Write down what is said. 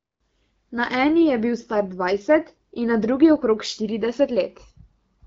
Na eni je bil star dvajset in na drugi okrog štirideset let.